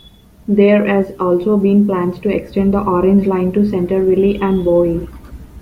There as also been plans to extend the Orange Line to Centreville and Bowie.